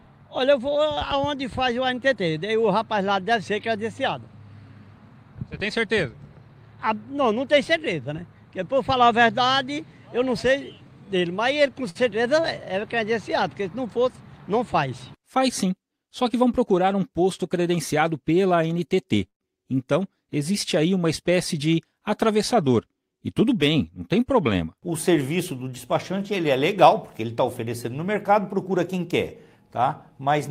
Olha, eu vou aonde faz o NTT. Daí o rapaz lá deve ser credenciado. Você tem certeza? Ah, não, não tenho certeza, né? Porque, por falar a verdade, eu não sei dele. Mas ele com certeza é credenciado, ah, porque se não fosse, não faz. Faz sim. Só que vão procurar um posto credenciado pela NTT. Então, existe aí uma espécie de atravessador. E tudo bem, não tem problema. O serviço do despachante ele é legal, porque ele está oferecendo no mercado, procura quem quer. Tá? Mas